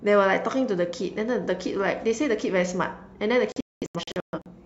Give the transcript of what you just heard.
they were like talking to the kid then the the kid look like they said the kid very smart and then the kid is from Russia